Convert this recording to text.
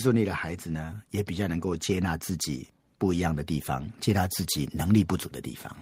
尊力的孩子呢，也比较能够接纳自己不一样的地方，接纳自己能力不足的地方。